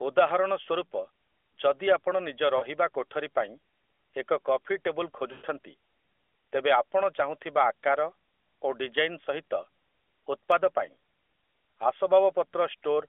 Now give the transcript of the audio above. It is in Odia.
ଉଦାହରଣ ସ୍ୱରୂପ, ଯଦି ଆପଣ ନିଜ ରହିବା କୋଠରୀ ପାଇଁ ଏକ କଫି ଟେବୁଲ ଖୋଜୁଛନ୍ତି, ତେବେ ଆପଣ ଚାହୁଁଥିବା ଆକାର ଓ ଡିଜାଇନ ସହିତ ଉତ୍ପାଦ ପାଇଁ ଆସବାବପତ୍ର ଷ୍ଟୋର୍‌